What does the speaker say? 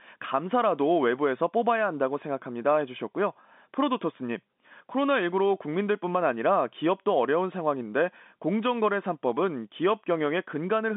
감사라도 외부에서 뽑아야 한다고 생각합니다. 해주셨고요. 프로도토스님. 코로나19로 국민들뿐만 아니라 기업도 어려운 상황인데 공정거래 3법은 기업 경영의 근간을